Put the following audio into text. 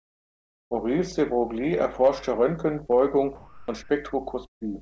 Maurice de Broglie erforschte Röntgen-Beugung und Spektroskopie.